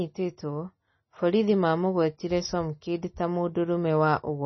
anyititwo, borithi mamũgũetire Somkid taa 'Mũndũrũme wa